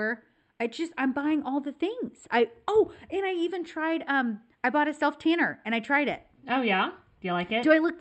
I just, I'm buying all the things. I, oh, and I even tried, um, I bought a self tanner and I tried it. Oh, yeah? Do you like it? Do I look